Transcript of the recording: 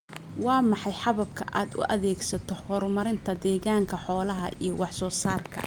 Waa maxay hababka aad u adeegsato horumarinta deegaanka xoolaha iyo wax soo saarka?